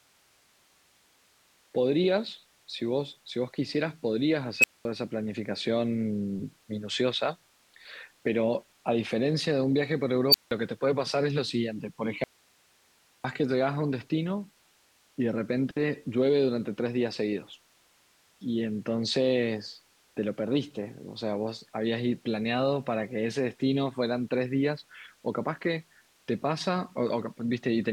podrías, si vos, si vos quisieras, podrías hacer toda esa planificación minuciosa, pero a diferencia de un viaje por Europa, lo que te puede pasar es lo siguiente. Por ejemplo, capaz que llegás a un destino y de repente llueve durante tres días seguidos. Y entonces te lo perdiste. O sea, vos habías i- planeado para que ese destino fueran tres días, o capaz que te pasa, o, o cap- viste, y